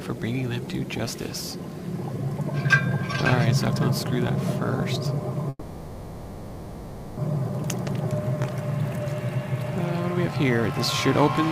for bringing them to justice. Alright, so I have to unscrew that first. Uh, what do we have here? This should open